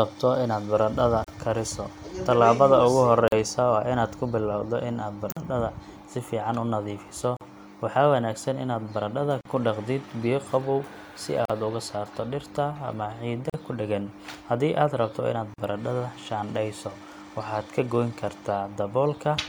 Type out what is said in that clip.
rabto inaad baradhada kariso, tallaabada ugu horeysa waa inaad ku bilowdo in aad baradhada si fiican u nadiifiso. Waxaa wanaagsan inaad baradhada ku dhaqidid biyo qabow si aad uga saarto dhirta ama ciidda ku dhegan. Haddii aad rabto inaad baradhada shaandhayso, waxaad ka goyn kartaa daboolka